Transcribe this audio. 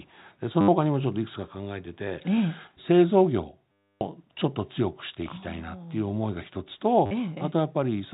でそ他にもちょっといくつか考えてて、ええ、製造業をちょっと強くしていきたいなっていう思いが一つと、え、あとやっぱりそ